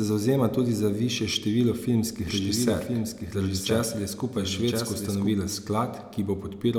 zavzema tudi za višje število filmskih režiserk, zaradi česar je skupaj s Švedsko ustanovila sklad, ki bo podpiral